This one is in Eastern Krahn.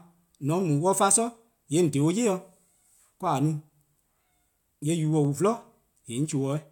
on mu 'de on 'fa 'sor :yee' :on dhele-uh 'yli-eh dih, 'ka :a no, :yee' :yuh :on 'vlu-a :yee' 'on chehn-uh.